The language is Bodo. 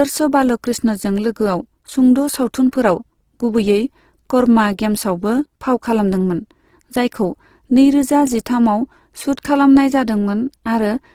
बालकृष्णजों लोगोआव सुंद' सावथुनफोराव, गुबैयै कर्मा गेम्सआवबो फाव खालामदोंमोन, जायखौ नैरोजा जिथामआव शुट खालामनाय जादोंमोन आरो